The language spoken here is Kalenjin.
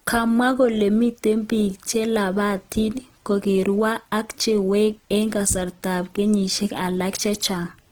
Kamwa kole miten pik chelapatit korigwak ak cha kowek eng kasartap ngeyishek ala checngaa